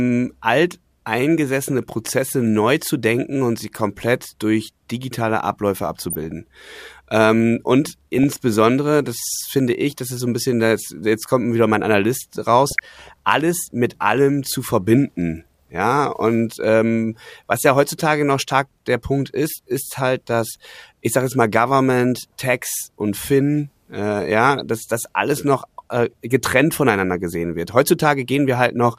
alteingesessene Prozesse neu zu denken und sie komplett durch digitale Abläufe abzubilden. Ähm, und insbesondere, das finde ich, das ist so ein bisschen, das, jetzt kommt wieder mein Analyst raus, alles mit allem zu verbinden. Ja, und ähm, was ja heutzutage noch stark der Punkt ist, ist halt, dass, ich sage jetzt mal, Government, Tax und Fin, äh, ja, dass das alles noch äh, getrennt voneinander gesehen wird. Heutzutage gehen wir halt noch